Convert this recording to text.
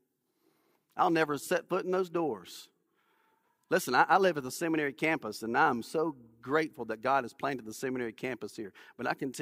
I'll never set foot in those doors. Listen, I, I, live at the seminary campus, and I'm so grateful that God has planted the seminary campus here. But I can